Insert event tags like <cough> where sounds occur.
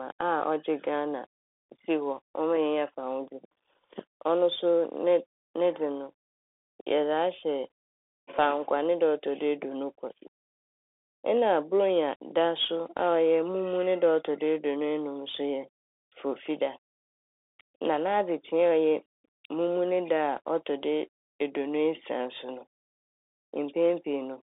a ɔgye Ghana si hɔ ɔmaa yenyaa fahodzi ɔno so ne de ne de no <noise> yɛdze ahyɛ Fankwa ne da ɔtɔ do eduonu kor. Nna borɔnya da so a ɔyɛ Mumu ne da a ɔtɔ do eduonu enum so yɛ fofida na n'adzekyee a ɔyɛ Mumu ne da a ɔtɔdo eduonu esia so no mpɛn pii no